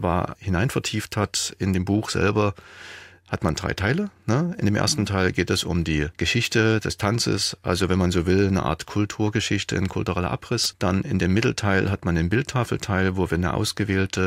da hinein vertieft hat in dem Buch selber, hat man drei Teile. Ne? In dem ersten mhm. Teil geht es um die Geschichte des Tanzes, also wenn man so will, eine Art Kulturgeschichte, ein kultureller Abriss. Dann in dem Mittelteil hat man den Bildtafelteil, wo wir eine ausgewählte